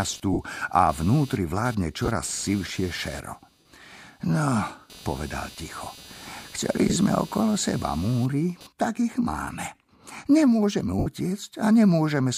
rastú a vnútri vládne čoraz sivšie šero. No, povedal ticho, chceli sme okolo seba múry, tak ich máme. Nemôžeme utiecť a nemôžeme